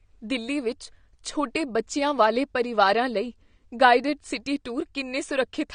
ਦਿੱਲੀ ਵਿੱਚ ਛੋਟੇ ਬੱਚਿਆਂ ਵਾਲੇ ਪਰਿਵਾਰਾਂ ਲਈ ਗਾਈਡਡ ਸਿਟੀ ਟੂਰ ਕਿੰਨੇ ਸੁਰੱਖਿਅਤ